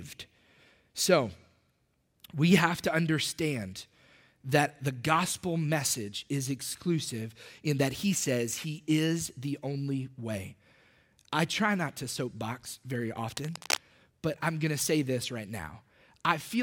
So, we have to understand that the gospel message is exclusive in that he says he is the only way. I try not to soapbox very often, but I'm going to say this right now. I feel